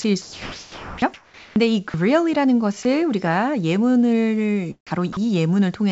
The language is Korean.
쓰일 그죠? 근데 이 grill이라는 것을 우리가 예문을, 바로 이 예문을 통해서